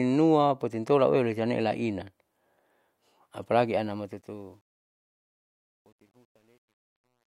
numa potin tolu ausiane siamne laina. Apalagi anamoto tu putin husa lesi hutulua